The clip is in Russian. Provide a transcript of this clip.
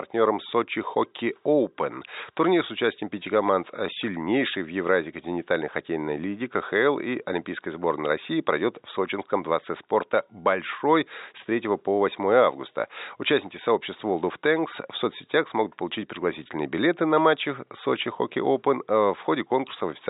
партнером Сочи Hockey Open. Турнир с участием пяти команд э, сильнейшей в Евразии континентальной хоккейной лиги КХЛ и Олимпийской сборной России пройдет в сочинском дворце спорта «Большой» с 3 по 8 августа. Участники сообщества World of Tanks в соцсетях смогут получить пригласительные билеты на матчи Сочи Hockey Open э, в ходе конкурса в официальной